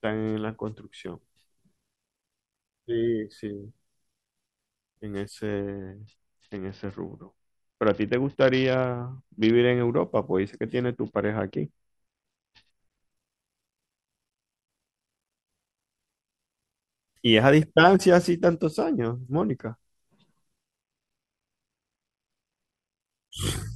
están en la construcción. Sí, sí, en ese, en ese rubro. Pero a ti te gustaría vivir en Europa, pues dice que tiene tu pareja aquí. Y es a distancia así tantos años, Mónica.